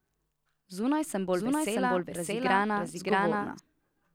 Zunaj sem bolj vesela, razigrana, zgovorna.